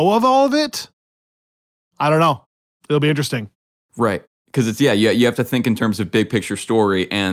of all of it? I don't know it'll be interesting. Right. Because it's, yeah, you, you have to think in terms of big picture story and